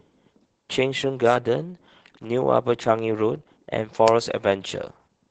Cheng Soon Garden New Upper Changi Road and Forest Adventure